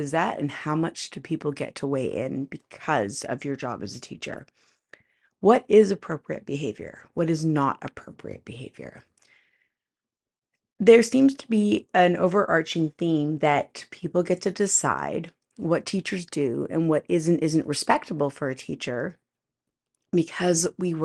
that, and how much do people get to weigh in because of your job as a teacher? What is appropriate behavior? What is not appropriate behavior? There seems to be an overarching theme that people get to decide what teachers do and what isn't isn't respectable for a teacher because we